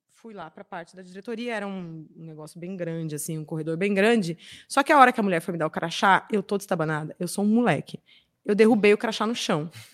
fui lá para a parte da diretoria, era um, negócio bem grande, assim, um corredor bem grande. Só que a hora que a mulher foi me dar o crachá, eu tô estabanada, eu sou um moleque. Eu derrubei o crachá no chão.